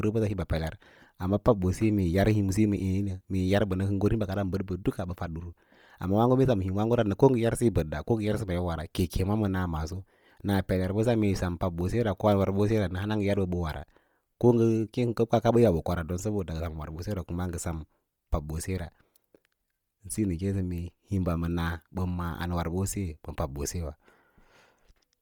ursiyo ma bimbs amma mee pebɓose yau himsiyo ana ê mee yi yar ɓə nə kə ngə hoo hímbakaas bən bəd bəd rebəd bəfad dwu, amma mee sem hīm wǎǎgo ra ko ngə yaryar yi ngə bəɗɗa ko ngə yausə yi wora kuke ma naa ma naa peler bəsa mee sem pabbose ra hana ngə yar wora siyo nə kěěsə mee himbə ma naa bən maꞌā an war ɓose ma pabbose.